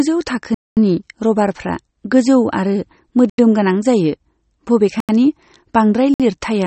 गोजौ थाखोनि र'भारफ्रा गोजौ आरो मोदोमगोनां जायो, बबेखानि बांद्राय लिरथाइआ